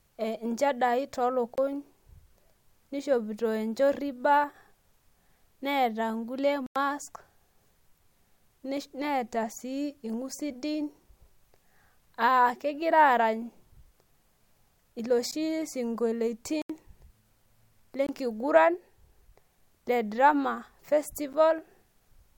inshadai tolukuny, nishopito enshoriba neeta inkulie mask, neeta si inkusidin aa kengira arany iloshi sinkoloitin lenkuguran, le drama festival